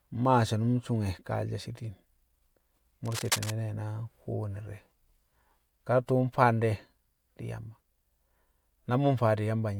mmaa shi̱nṵm sṵnge̱ kaale̱ she̱ shi̱ diin, mu̱r shi̱ne̱ dẹ na kowanne di̱re̱. Kar tṵṵ mfaan de̱ di̱ Yamba, na mu̱ mfaa di̱, di̱ Yamba